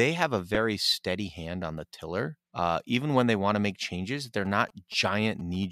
have a very steady hand on the tiller. Uh, even when they want to make changes, they're not giant knee